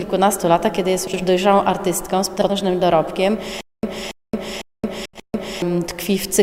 kilkunastu latach, kiedy jest już dojrzałą artystką z potężnym dorobkiem, tkwi w